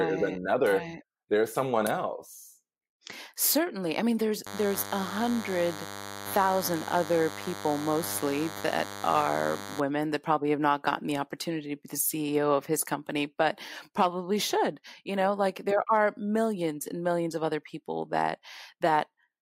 right, is another, right. there's someone else. Certainly. I mean, there's, there's a hundred thousand other people mostly that are women that probably have not gotten the opportunity to be the CEO of his company, but probably should. You know, like there are millions and millions of other people that that